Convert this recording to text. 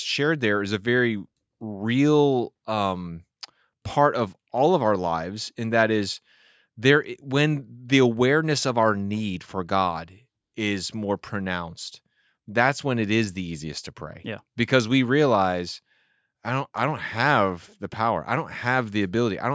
shared there is a very real um, part of all of our lives, and that is there when the awareness of our need for God is more pronounced that's when it is the easiest to pray. Yeah. Because we realize I don't I don't have the power. I don't have the ability. I don't